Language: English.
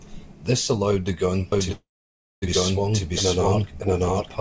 This allowed the gun to be swung in an arc over a parapet.